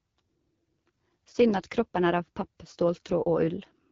Synd at kroppen er av papp, ståltråd og ull.